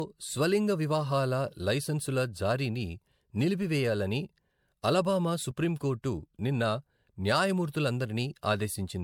స్వలింగ వివాహాల లైసెన్సుల జారీని నిలిపివేయాలని అలబామా సుప్రీంకోర్టు నిన్న న్యాయమూర్తులందరిని ఆదేశించింది.